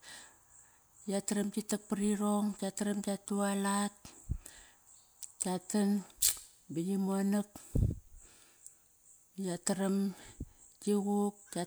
yat taram qitak pari rong, yataram kia tualat, kiatan ba qi monak. Yataram gi quk,